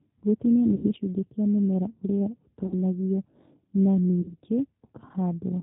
Gũtinia nĩ gĩcunjĩ kĩa mũmera ũrĩa ũtonagio na nĩngĩ ũkahandwo